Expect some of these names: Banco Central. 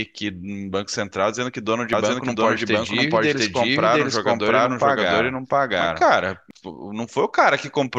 que um Banco Central dizendo que dono de banco não pode ter dívida, eles compraram o jogador e não pagaram. Mas, cara, pô, não foi o cara que comprou,